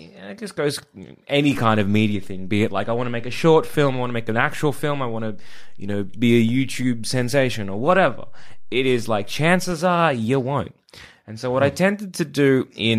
it just goes any kind of media thing, be it like I want to make a short film, I want to make an actual film, I want to, you know, be a YouTube sensation or whatever. It is like chances are you won't. And so what I hmm. tended to do in